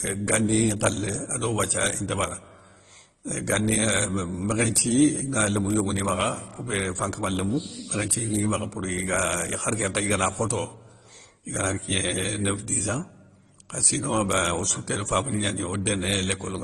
gani nkhalé ado wathia inta bana, gani ébeu mékhénthi, ŋa lémounou yogoni makha, koubé fankama lémou mékhénthiŋi makha pour iga khar kén nkha igana khoto, igana kigné neuf dizan, kha sinon béin ossou tél fabani gnagno déné lécolou